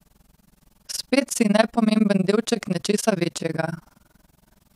Spet si nepomemben delček nečesa večjega.